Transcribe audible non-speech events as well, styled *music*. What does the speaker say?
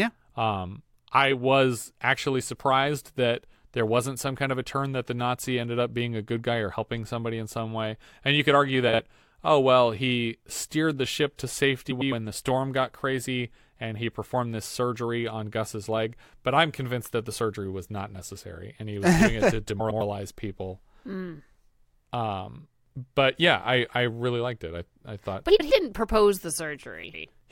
Yeah. Um, I was actually surprised that there wasn't some kind of a turn that the Nazi ended up being a good guy or helping somebody in some way. And you could argue that, oh, well, he steered the ship to safety when the storm got crazy and he performed this surgery on Gus's leg. But I'm convinced that the surgery was not necessary, and he was doing it to *laughs* demoralize people. Mm. Um, but yeah, I I really liked it. I I thought, but he didn't propose the surgery.